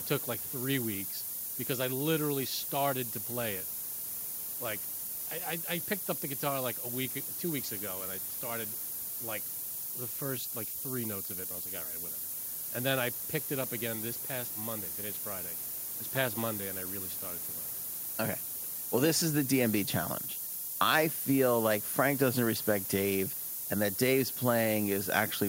it took like three weeks because I literally started to play it. Like I, I, I picked up the guitar like a week, two weeks ago, and I started like the first like three notes of it. And I was like, all right, whatever. And then I picked it up again this past Monday. Today's Friday this past Monday, and I really started to learn it. Okay. Well, this is the DMB challenge. I feel like Frank doesn't respect Dave, and that Dave's playing is actually